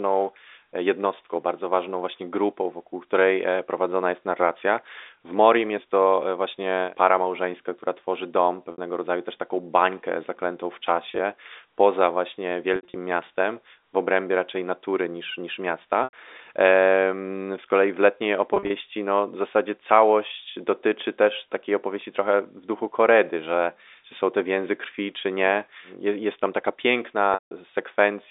ważną jednostką, bardzo ważną właśnie grupą, wokół której e, prowadzona jest narracja. W Morim jest to e, właśnie para małżeńska, która tworzy dom, pewnego rodzaju też taką bańkę zaklętą w czasie, poza właśnie wielkim miastem, w obrębie raczej natury niż, niż miasta. Z kolei w letniej opowieści no, w zasadzie całość dotyczy też takiej opowieści trochę w duchu Koredy, że czy są te więzy krwi, czy nie. Jest tam taka piękna sekwencja,